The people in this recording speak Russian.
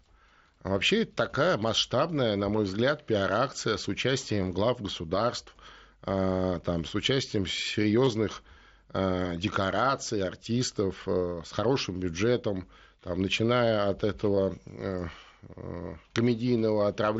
вообще это такая масштабная, на мой взгляд, пиар-акция с участием глав государств, там, с участием серьезных декораций, артистов, с хорошим бюджетом, там, начиная от этого Э, комедийного